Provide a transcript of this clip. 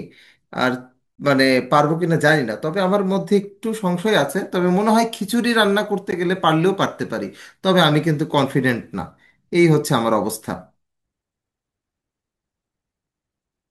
আর মানে পারবো কিনা জানি না তবে আমার মধ্যে একটু সংশয় আছে তবে মনে হয় খিচুড়ি রান্না করতে গেলে পারলেও পারতে পারি তবে আমি কিন্তু কনফিডেন্ট না এই হচ্ছে আমার অবস্থা